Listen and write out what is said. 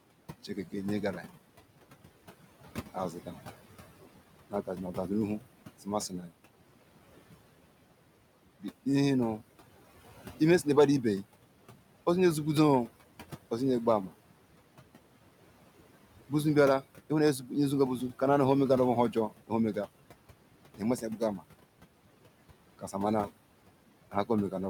chukike yingarai azi tan maker ogazi ihinnu imehasila bada iben ozi yin zon buzou ozi yatiba ama buzon biala iwhuna yin zon ga buzon cannal nu than omegal no honjor hon megal thumasila yin gbaga ama kanu massal nu nhon megal